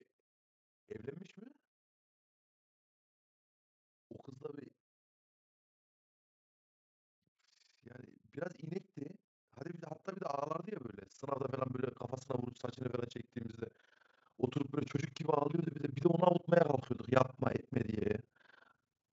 E- Evlenmiş mi? O kızla bir Yani biraz inekti. Hadi bir de, hatta bir de ağlardı ya böyle. Sınavda falan böyle kafasına vurup saçını falan çektiğimizde oturup böyle çocuk gibi ağlıyordu bir de. Bir de onu avutmaya kalkıyorduk. Yapma etme diye.